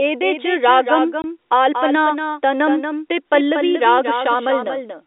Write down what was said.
एह्‌‌‌दे च रागम, आलपना, तनम ते पल्लवी राग शामल न।